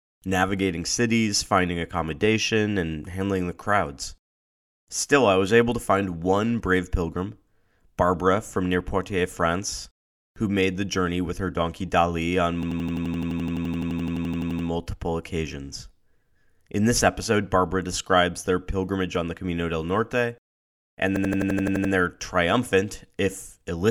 navigating cities, finding accommodation, and handling the crowds. Still, I was able to find one brave pilgrim, Barbara from near Poitiers, France, who made the journey with her donkey Dalie on multiple occasions. In this episode, Barbara describes their pilgrimage on the Camino del Norte and their triumphant, if